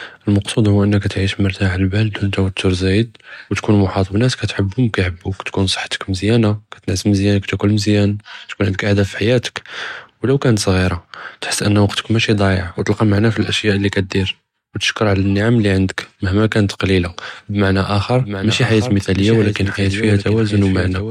אלמקְסוּד הו אנכּ תעִיש מרתאח אלבּאל בְּלָא תּוּתר זאיד, ו תיכון מחָאטּ בנאס כתחבּהם ו כיחבּוכ, תיכון סחיתכ מזיאן, כִתנַעס מזיאן, כתחַקל מזיאן, תיכון ענדכ עֻדַאת פי חייאתכ ו לו כנת סג'ירה, תחס אנ ואקטכ מאשי דַאיְע, ו תלְקָא מַעְנַא פי אלאשיא' אללי כדיר, ו תשכּר עלא אלנְעַם אללי ענדכ, مهما كانت קְלִילה, בִּמַעְנַא אחר מאשי חייאה מת'אליה ו ولكין חייאה פיה תַוַזוּן ו מַעְנַא.